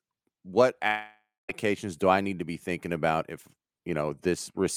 What allocations do I need to be thinking about if you know this